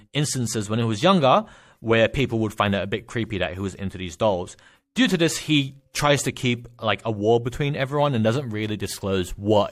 instances when he was younger where people would find it a bit creepy that he was into these dolls. Due to this, he tries to keep like a wall between everyone and doesn't really disclose what